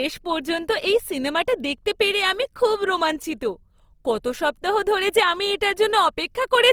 শেষ পর্যন্ত এই সিনেমাটা দেখতে পেরে আমি খুব রোমাঞ্চিত! কত সপ্তাহ ধরে যে আমি এটার জন্য অপেক্ষা